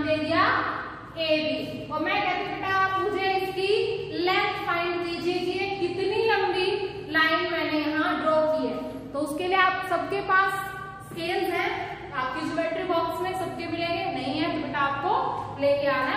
दे दिया A B और मैं कहती बेटा सबके पास स्केल्स हैं आपकी ज्योमेट्री बॉक्स में सबके मिलेंगे नहीं है तो बेटा आपको लेके आना है